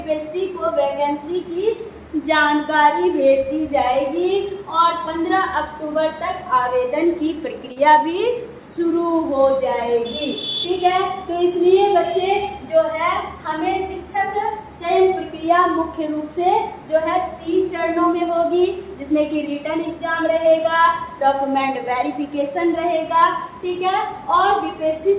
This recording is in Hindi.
बीपीएससी को वैकेंसी की जानकारी भेज दी जाएगी और 15 अक्टूबर तक आवेदन की प्रक्रिया भी शुरू हो जाएगी ठीक है तो इसलिए बच्चे जो है हमें शिक्षक चयन प्रक्रिया मुख्य रूप से जो है तीन चरणों में होगी जिसमें कि रिटर्न एग्जाम रहेगा डॉक्यूमेंट वेरिफिकेशन रहेगा ठीक है और बीपीएससी